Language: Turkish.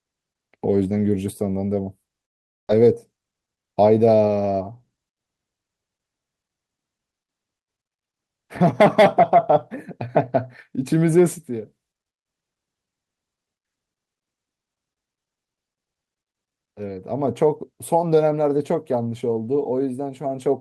O yüzden Gürcistan'dan demem. evet. Hayda. İçimizi ısıtıyor. Evet ama çok son dönemlerde çok yanlış oldu. O yüzden şu an çok